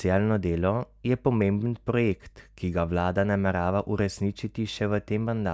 socialno delo je pomemben projekt, ki ga vlada namerava uresničiti še v tem